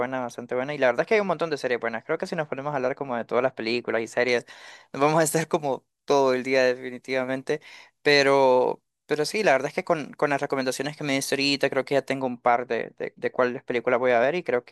buena, bastante buena. Y la verdad es que hay un montón de series buenas. Creo que si nos ponemos a hablar como de todas las películas y series, nos vamos a estar como todo el día definitivamente. Pero, pero sí, la verdad es que con, con las recomendaciones que me diste ahorita, creo que ya tengo un par de, de, de cuáles películas voy a ver y creo